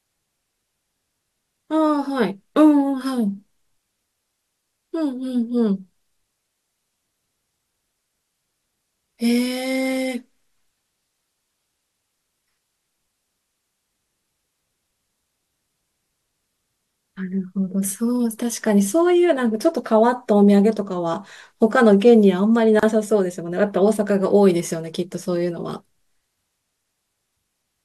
ああ、はい。うん、うんはい。うんうんうん。へえ。なるほど。そう、確かにそういうなんかちょっと変わったお土産とかは他の県にはあんまりなさそうですよね。だって大阪が多いですよね、きっとそういうのは。